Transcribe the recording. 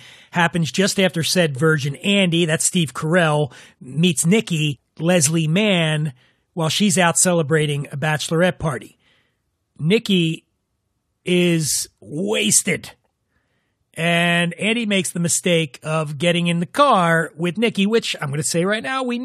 happens just after said Virgin Andy, that's Steve Carell, meets Nikki, Leslie Mann, while she's out celebrating a bachelorette party. Nikki is wasted. And Andy makes the mistake of getting in the car with Nikki, which I'm going to say right now, we